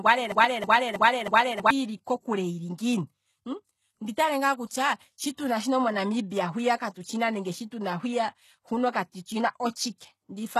longwa oyiili kokule yili ngiini, hmm, ndi tale ngaa kutya, shi tuna shino monamibia hwiya katu tshina nenge shituna hwiya huno katu tshina otshike? Ndi